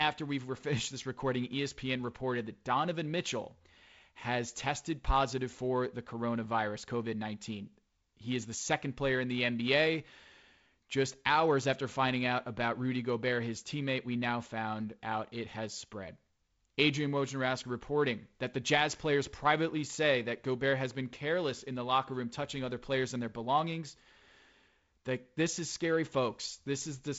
after we have finished this recording, ESPN reported that Donovan Mitchell has tested positive for the coronavirus, COVID 19. He is the second player in the NBA. Just hours after finding out about Rudy Gobert, his teammate, we now found out it has spread. Adrian Wojnarowski reporting that the Jazz players privately say that Gobert has been careless in the locker room, touching other players and their belongings. That this is scary, folks. This is the